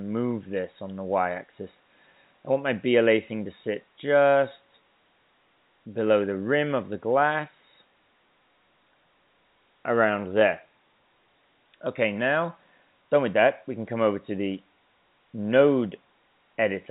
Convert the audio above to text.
move this on the y-axis. I want my beer lacing to sit just below the rim of the glass around there. Okay, now done with that, we can come over to the node editor